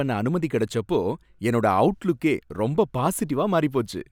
பண்ண அனுமதி கடைச்சப்போ என்னோட அவுட்லுக்கே ரொம்ப பாசிட்டிவா மாறிப்போச்சு.